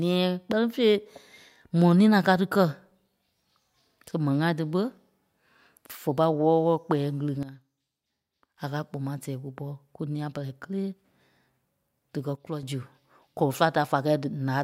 nɛ̃ɛ kpɛ́ni fêi m̀ɔlɔŋ nina káa tí kɛ̀. So mɛni-ŋai tí ɓé fe pâi wɔ́lɔ-wɔlɔ kpɛɛ ŋili-ŋa a káa kpɔŋ mâa tɛɛ kúpɔ kú nia-pɛlɛɛ kélee díkɛ kulɛ zu kɔlɔ féla da fá kɛ́ dí- náa